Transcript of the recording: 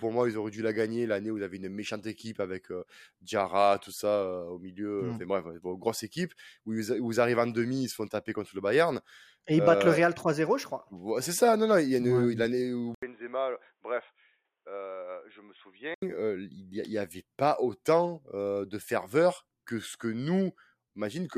pour moi ils auraient dû la gagner l'année où ils avaient une méchante équipe avec euh, tout ça euh, au milieu mais mm. bref grosse équipe où ils, arrivent en demi ils se font taper contre le Bayern et ils battent le euh, Real 3-0 je crois c'est ça non non il y a une, l'année où Benzema bref euh, je me souviens, euh, il n'y avait pas autant euh, de ferveur que ce que nous, imagine que